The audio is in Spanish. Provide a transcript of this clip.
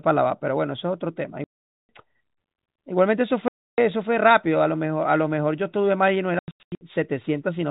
para lavar. Pero bueno, eso es otro tema. Igualmente eso fue, eso fue rápido. A lo mejor, a lo mejor yo estuve mal y no eran si- 700, sino